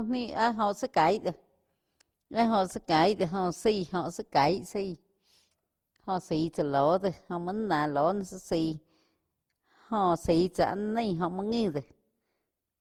uh ni áh óh zá cai do áh óh zá caí do óh zaí óh zá caí zaí jóh zaí chá loh de jo muo nai ná lo ni zá zaí jó zaí tsá áh naí oh múo ngi de